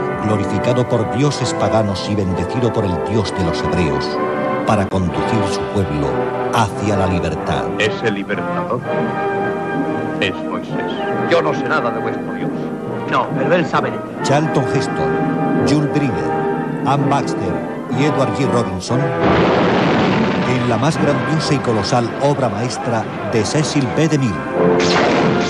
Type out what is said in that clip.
glorificado por dioses paganos y bendecido por el Dios de los hebreos para conducir su pueblo hacia la libertad. Ese libertador es Yo no sé nada de vuestro Dios. No, pero él sabe de Charlton Heston, Jules Briner, Anne Baxter y Edward G. Robinson en la más grandiosa y colosal obra maestra de Cecil B. DeMille.